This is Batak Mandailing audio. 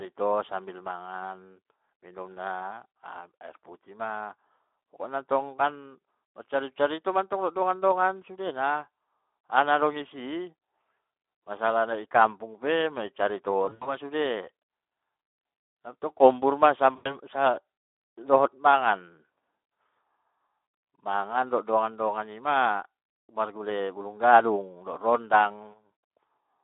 anggo on inda, paling siang mangan, malam nai na tottu, mangan inda so mangan, manombo mangan manombo inda, pala manombo tong soni ma, kehe iba tu lopo, mangan indomie dohot aha tolor, napotting tong mangganjal boltok niba, ulang masuk angin, manjago hon sude so sehat iba, daripada marun nang pature ture iba i son, naung be, makehe sude di tuduk manuk, biasana pala manyogot, sarapan, manombo inda, pala kotu nai kehe tu warung parjagal indahan tar songon warteg manombu tong kan bahat disi gule na isi marmocom mocom tarsongon rondang bolut, rondang aha sude, aha do, bolut